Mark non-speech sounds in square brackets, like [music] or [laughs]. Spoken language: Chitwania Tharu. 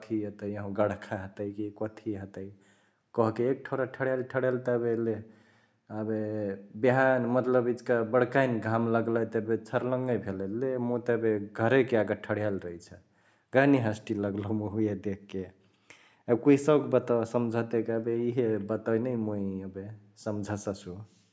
कथी एतै यहाँवा गण्खा हतै कि कथी हतै कहके एक ठौरा ठढ्याइली ठढ्याइली त एबे ले एबे बिहान मतलब इचिका बड्काहिन घाम लग्लई एबे छरलङै भेलई ले मुइ त एबे घरैक यागा ठढ्याइली रैछ, गहनी हंस्टी लगलौ [laughs] उहे देखके । एबे कुइसावाक बतवा समझतेक एबे इहे बतवा नै मुइ एबे सम्झससु ।